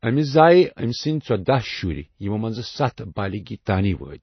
أمِس زایہِ أمۍ سٕنٛدِ ژۄداہ شُرۍ، یِمو منٛزٕ سَتھ بالیغی تانہِ وٲتۍ۔